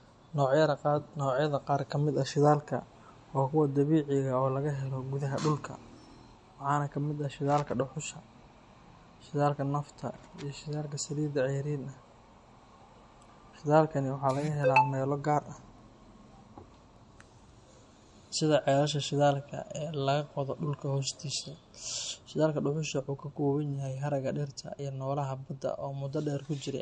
Nocyada qaar kamid ah shidaalka waa kuwo dabiici ah oo laga helo gudaha dhulka, waxaana ka mid ah shidaalka dhuxusha, shidaalka nafta, iyo shidaalka saliidda cayriin ah. Shidaalkaan waxaa laga helaa meelo gaar ah sida ceelasha shidaalka ee laga qodo dhulka hoostiisa. Shidaalka dhuxusha wuxuu ka kooban yahay haraaga dhirta iyo xoolaha badda oo muddo dheer ku jiray